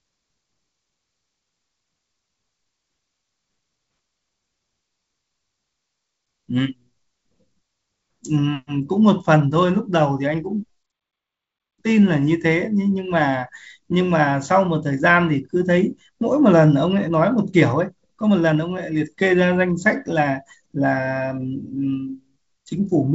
Ừ. Ừ, cũng một phần thôi lúc đầu thì anh cũng tin là như thế nhưng nhưng mà nhưng mà sau một thời gian thì cứ thấy mỗi một lần ông lại nói một kiểu ấy có một lần ông lại liệt kê ra danh sách là là ừm, chính phủ